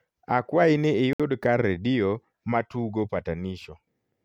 akwayi ni iyud kar redio ma tugo patanisho